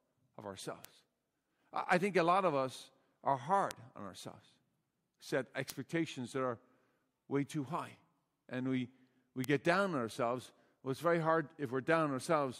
of ourselves. I think a lot of us are hard on ourselves, set expectations that are way too high, and we, we get down on ourselves. Well, it's very hard if we're down on ourselves